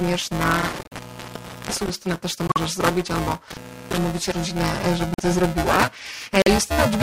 również na Justyna też to możesz zrobić albo namówić rodzinę, e, żeby to zrobiła. E, Justyna